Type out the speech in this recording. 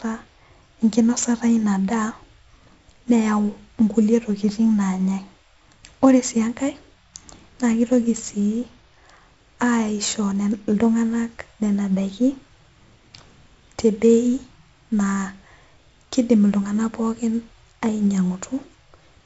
,enkinosata eina daa. neyau nkulie tokitin naanyae. ore sii enkae naa kitoki sii aaisho iltunganak Nena daikin, te beiaa kidim iltunganak pookin ainyianguti